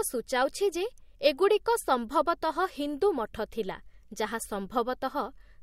ସୂଚାଉଛି ଯେ, ଏଗୁଡ଼ିକ ସମ୍ଭବତଃ ହିନ୍ଦୁ ମଠ ଥିଲା, ଯାହା ସମ୍ଭବତଃ